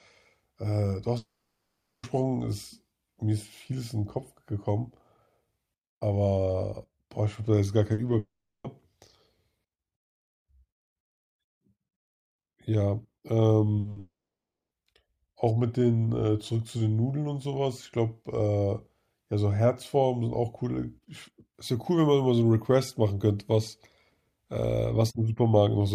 Äh, du hast angesprochen. Es, mir ist vieles in den Kopf gekommen. Aber, boah, ich habe da jetzt gar keinen Überblick Ja, ähm, Auch mit den, äh, zurück zu den Nudeln und sowas. Ich glaube, äh, ja, so Herzformen sind auch cool. Ich, ist ja cool, wenn man immer so einen Request machen könnte, was, äh, was im Supermarkt noch